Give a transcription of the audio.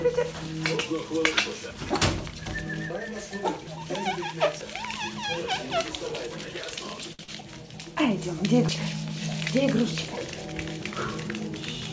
петя. Нужно хвилинку Немає на хвилинки. Не запізниться. Пойдем, где игрушечка? Где игрушечка?